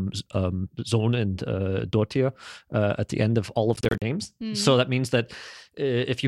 um, zone and uh, dotia uh, at the end of all of their names. Mm. So that means that uh, if you